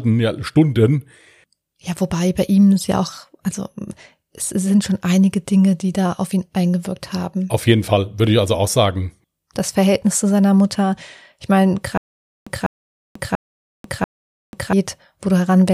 ja, Stunden. Ja, wobei bei ihm ist ja auch, also es sind schon einige Dinge, die da auf ihn eingewirkt haben. Auf jeden Fall, würde ich also auch sagen. Das Verhältnis zu seiner Mutter, ich meine, gerade Pubertät, wo du heranwächst,